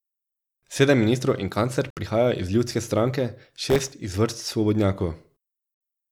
Sedem ministrov in kancler prihajajo iz ljudske stranke, šest iz vrst svobodnjakov.